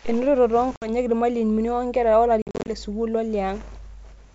Enototo toonkonyek, irmalimuni onkera, ilarikok le sukuul oleang'.